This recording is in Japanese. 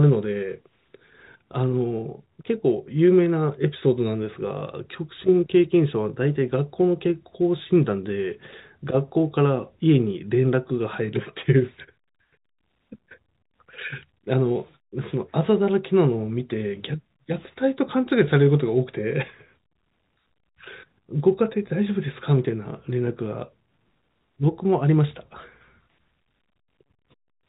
るので、あの、結構有名なエピソードなんですが、極真経験者は大体学校の健康診断で、学校から家に連絡が入るっていう、あの、そのあざだらけなのを見て、虐、虐待と勘違いされることが多くて、ご家庭大丈夫ですかみたいな連絡が僕もありました。